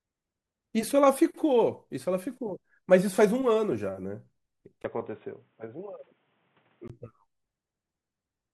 Isso ela ficou, isso ela ficou. Mas isso faz um ano já, né? Que aconteceu. Faz um ano. Então,